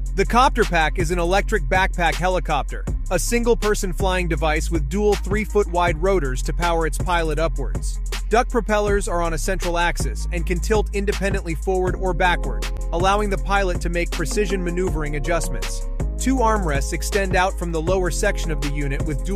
The Copter Pack is an electric backpack helicopter, a single-person flying device with dual 3-foot-wide rotors to power its pilot upwards. Duct propellers are on a central axis and can tilt independently forward or backward, allowing the pilot to make precision maneuvering adjustments. Two armrests extend out from the lower section of the unit with